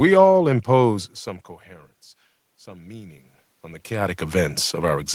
We all impose some coherence, some meaning on the chaotic events of our existence.